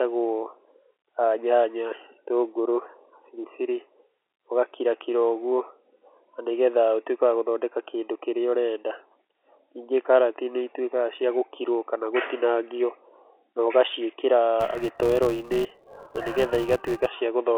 gĩtagũo nyanya, gĩtũngũrũ, biribiri, ũgakirakira ũguo na nĩgetha ũtuĩke wa gũthondeka kĩndũ kĩrĩa ũrenda. Ningĩ karati nĩ ituĩkaga cia gũkirũo kana cia gũtinangio no ũgaciĩkĩra gĩtoero-inĩ na nĩgetha igatuĩka cia